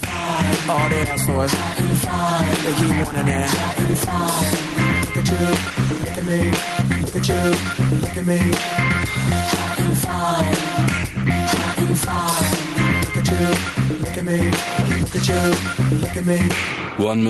All they ask for is. They keep wanting it. Look at you, look at me, look at you, look at me. One